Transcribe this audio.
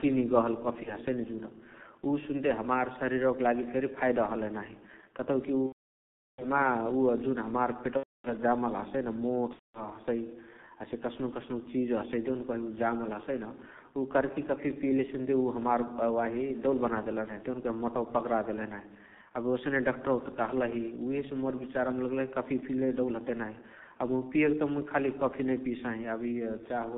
चिनी गहल कफी हसइ न जुन उ सुनते हमार सारीरवक लागी फेरी फाइदा हलही नाही । कतउकी उ मा उ जुन हमार पेटवा भेटरा जामल हसइन मोट हसइ हसे कस्नुक कस्नुक चिजु सबह हसइ देउनकही उहे जामल हसइन । उ करकी कफी पियले सुन्ते हमार वाही डौल बना देलही देउनकही मोटवा पगरा देलही नाही । एबे ओसने दक्टरवत कहलही । उहेसे मोर बिचारमा लगलही कफी पियले डौल हतइ नाही । अ मुइ पियके त खाली कफी नै पियसाही एबे इअ चाह